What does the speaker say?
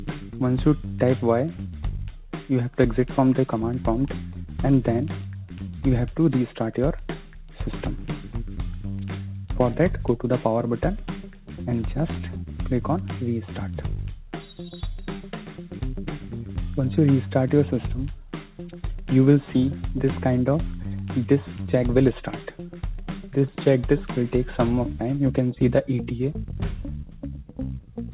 Once you type y, you have to exit from the command prompt and then you have to restart your system. For that, go to the power button and just click on restart once you restart your system you will see this kind of this check will start this check disk will take some of time you can see the eta